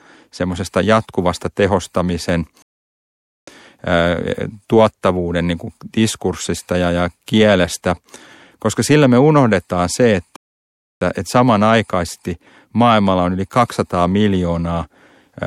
semmoisesta jatkuvasta tehostamisen – tuottavuuden niin kuin diskurssista ja, ja kielestä, koska sillä me unohdetaan se, että, että samanaikaisesti maailmalla on yli 200 miljoonaa